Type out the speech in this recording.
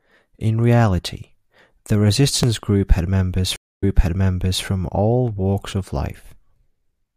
In reality, the resistance group had members from all walks of life.